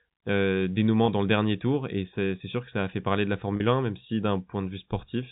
euh, dénouement dans le dernier tour et c'est sûr que ça a fait parler de la Formule 1 même si d'un point de vue sportif